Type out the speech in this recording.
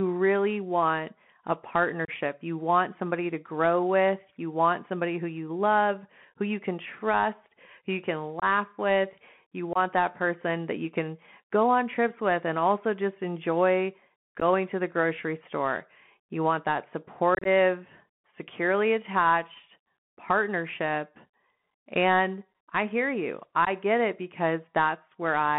really want a partnership. You want somebody to grow with. You want somebody who you love, who you can trust, who you can laugh with. You want that person that you can go on trips with and also just enjoy going to the grocery store. You want that supportive, securely attached partnership. And I hear you. I get it because that's where I